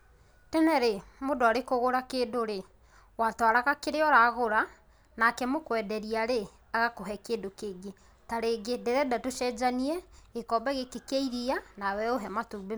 tene ri mũndũ arĩ kũgũra kĩndũ rĩ ,watwaraga kĩrĩa ũragũra nake mũkwenderia rĩ agakũhe kĩndũ kĩngĩ tarĩngĩ ndĩrenda tũcenjanie gĩkombe gĩkĩ kĩa iriia nawe ũhe matumbĩ